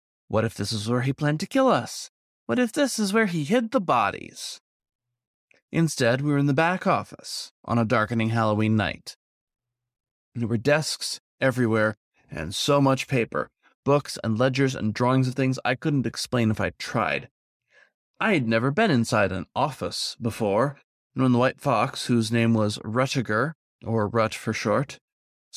What if this is where he planned to kill us? What if this is where he hid the bodies? Instead, we were in the back office on a darkening Halloween night. There were desks everywhere and so much paper, books and ledgers and drawings of things I couldn't explain if I tried. I had never been inside an office before, and when the White Fox, whose name was Rutiger, or Rut for short,